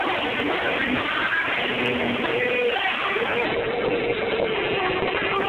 Thank you.